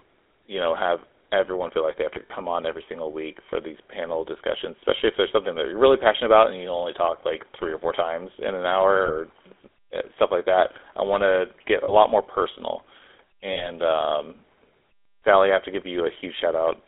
you know have everyone feel like they have to come on every single week for these panel discussions especially if there's something that you're really passionate about and you only talk like three or four times in an hour or eh, stuff like that i want to get a lot more personal and um, sally i have to give you a huge shout out